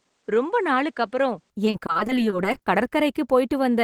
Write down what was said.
ரொம்ப நாளுக்கு அப்புறம் என் காதலியோட கடற்கரைக்கு போயிட்டு வந்தேன்.